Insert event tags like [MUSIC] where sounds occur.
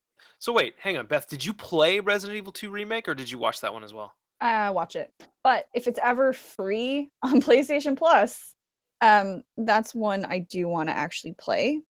so wait, hang on, Beth. Did you play Resident Evil Two remake, or did you watch that one as well? Uh, watch it. But if it's ever free [LAUGHS] on PlayStation Plus, um, that's one I do want to actually play.